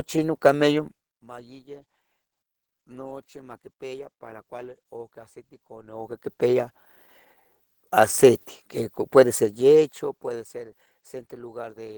nocameyon maiyeh nochi maquipeya para cuali occahseteu conon oquipeya acete puede ser yehcho, puede ser sente lugar de